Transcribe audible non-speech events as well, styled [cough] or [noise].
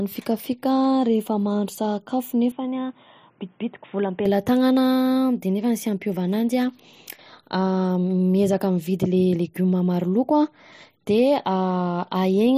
Ny fikafika rehefa mahandro sakafo nefany an, bitibitika vola am-pelantanana an, Nefany sy hampiova ananjy [hesitation] miezaka mividy le legioma maro loko an de [hesitation]